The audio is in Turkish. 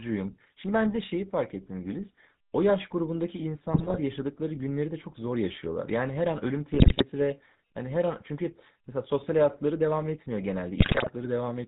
yolcuyum. Şimdi ben bir de şeyi fark ettim Güliz. O yaş grubundaki insanlar yaşadıkları günleri de çok zor yaşıyorlar. Yani her an ölüm tehlikesi ve hani her an çünkü mesela sosyal hayatları devam etmiyor genelde. iş hayatları devam